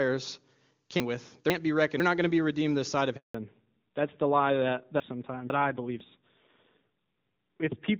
desires can't be reckoned with. They're not going to be redeemed this side of heaven. That's the lie that, that I believe sometimes. If people